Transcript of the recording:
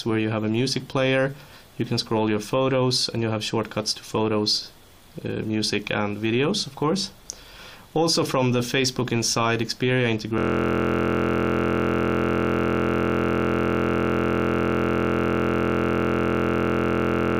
where you have a music player. You can scroll your photos and you have shortcuts to photos, uh, music and videos, of course. Also from the Facebook Inside Xperia integration,